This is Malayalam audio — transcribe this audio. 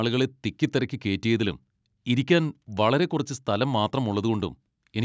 ആളുകളെ തിക്കി തിരക്കി കേറ്റിയതിലും ഇരിക്കാൻ വളരെ കുറച്ച് സ്ഥലം മാത്രം ഉള്ളതുകൊണ്ടും